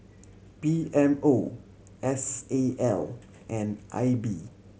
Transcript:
P M O S A L and I B